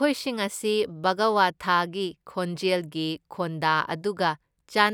ꯃꯈꯣꯏꯁꯤꯡ ꯑꯁꯤ ꯚꯒꯋꯊꯥꯒꯤ ꯈꯣꯟꯖꯦꯜꯒꯤ ꯈꯣꯟꯗ ꯑꯗꯨꯒ